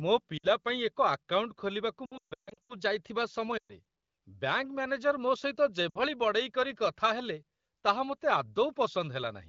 ମୋ ପିଲା ପାଇଁ ଏକ ଆକାଉଣ୍ଟ ଖୋଲିବାକୁ ମୁଁ ବ୍ୟାଙ୍କକୁ ଯାଇଥିବା ସମୟରେ, ବ୍ୟାଙ୍କ ମ୍ୟାନେଜର ମୋ ସହିତ ଯେଭଳି ବଡ଼େଇ କରି କଥା ହେଲେ, ତାହା ମୋତେ ଆଦୌ ପସନ୍ଦ ହେଲାନାହିଁ।